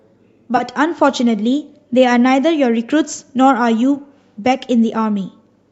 but unfortunately they are neither your recruits nor are you back in the army